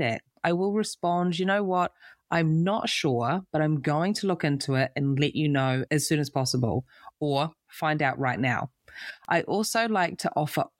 that. I will respond, you know what? I'm not sure, but I'm going to look into it and let you know as soon as possible or find out right now. I also like to offer